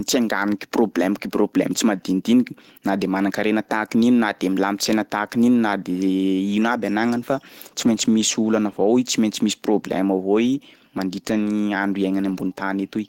tsy engan'ny kiprôblème kiprôblème tsy madinidiniky na de manan-karena tahaky n'ino, na de milamin-tsaina tahaky n'ino na de ino aby anagnany fa tsy maintsy misy olana avao i tsy maintsy misy prôblème avao i mandritra ny andro iaignany ambony tany etoy.